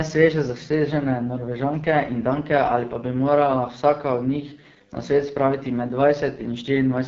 sveže zasežene Norvežanke in Danke, ali pa bi morala vsaka od njih na svet spraviti med dvajset in štiriindvajset